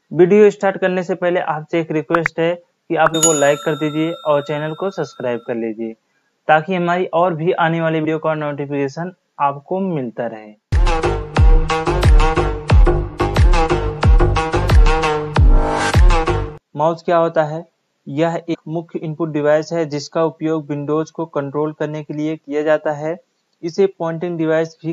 video start करने से पहले आपसे एक रिक्वेस्ट है कि आप को लाइक कर दीजिए और चैनल को सब्सक्राइब कर लीजिए ताकि हमारी और भी आने वाली वीडियो का नोटिफिकेशन आपको मिलता रहे माउस क्या होता है यह मुख्य इनपुट डिवाइस है जिसका उपयोग विंडोज को कंट्रोल करने के लिए किया जाता है इसे पॉइंटिंग डिवाइस भी